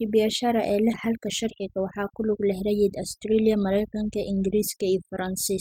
kibiashara ee la dhaxalka sharciga waxaa ku lug leh rayid Australia, Maraykanka, Ingiriiska iyo Faransiiska.